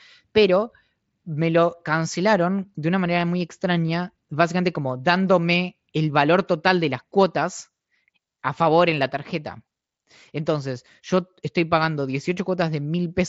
pero me lo cancelaron de una manera muy extraña, básicamente como dándome el valor total de las cuotas a favor en la tarjeta. Entonces, yo estoy pagando 18 cuotas de mil